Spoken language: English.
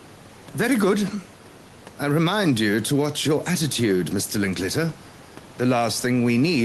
Very good. I remind you to watch your attitude, Mr. Linklater. The last thing we need